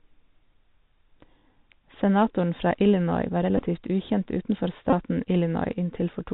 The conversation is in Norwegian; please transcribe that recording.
Senatoren fra Illinois var relativt ukjent utenfor staten Illinois inntil for to